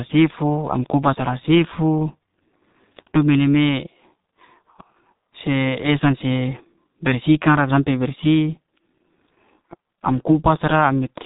sa'sifu am kuba sa'ra siifu tu bu'lime se esan se bre'sika ra sampe bersih am kupas'ra am